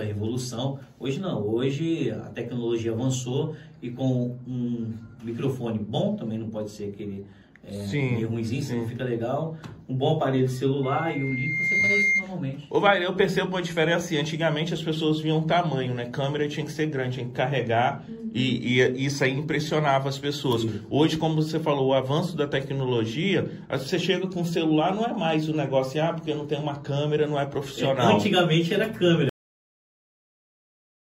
revolução. Hoje não. Hoje a tecnologia avançou e com um microfone bom também não pode ser aquele é, sim, ruimzinho, sim. não fica legal um bom aparelho celular e o link, você faz isso normalmente. Ô, vai, eu percebo uma diferença assim. Antigamente as pessoas viam tamanho, né? Câmera tinha que ser grande, tinha que carregar uhum. e, e, isso aí impressionava as pessoas. Hoje, como você falou, o avanço da tecnologia, você chega com o celular, não é mais o negócio, ah, porque não tem uma câmera, não é profissional. É, antigamente era câmera.